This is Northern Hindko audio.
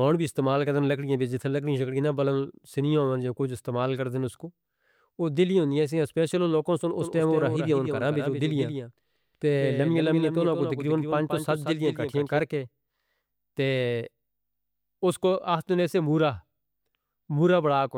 ہون بھی استعمال کردیں لکڑیوں بیچ جیسے لکڑی شڑکنی نہ بلن سنیوں ہوندیاں کوئی استعمال کردیں اس کو۔ وہ دل ہی ہوندی ہے سی اسپیشل انہوں نے اس وقت وہ رہی دی ہوند کراہاں بیچ وہ دل ہی ہیں۔ لمیاں لمیاں تونا کو تقریبا پانچ تو سات دل ہی ہیں کٹھیاں کر کے تے اس کو آستے نے سے مورا بڑا